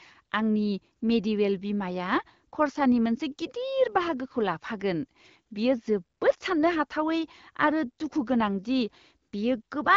आंनि मेडिवेल बीमाया खरसानि मोनसे गिदिर बाहागोखौ लाफागोन। बेयो जोबोद सान्नो हाथावै आरो दुखु गोनां दि बेयो गोबां